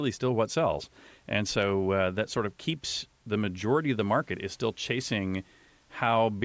still what sells, and so uh, that sort of keeps the majority of the market is still chasing how big